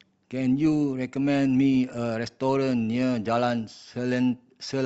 can you recommend me a restaurant near Jalan